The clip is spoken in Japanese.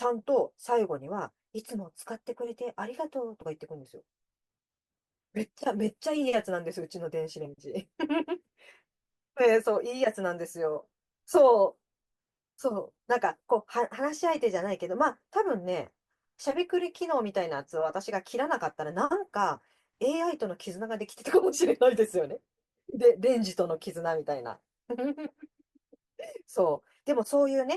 ゃんと最後には、いつも使ってくれてありがとうとか言ってくるんですよ。めっちゃ、めっちゃいいやつなんです、うちの電子レンジ。ね、そう、いいやつなんですよ。そう、そう。なんか、こう、は、話し相手じゃないけど、まあ、多分ね、しゃべくり機能みたいなやつを私が切らなかったら、なんか、AI との絆ができてたかもしれないですよね。で、レンジとの絆みたいな。そう。でもそういうね、